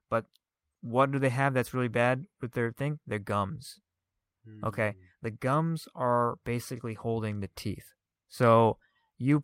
but what do they have that's really bad with their thing? Their gums. Okay. Hmm. The gums are basically holding the teeth. So you